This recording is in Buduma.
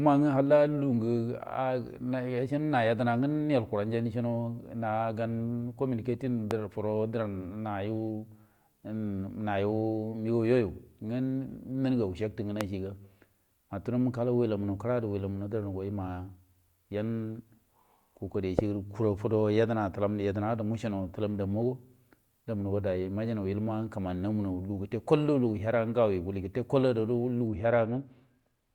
nga halla lugu en eci niga lugu yedengurnga na yedenan ga yel kurunja eceno na gan commini a te, kuro diran ai nayo mego yo yu en jabt ngena ne attura mukalau wakamu kira weclamo damunoi ya yen ullude ce fodo yedena, yedena zilan yedema karu tilam dammo ngo dai yajina ilmoo kimanro wujono lugu kettea kol gudo herran nga lugu her ran nge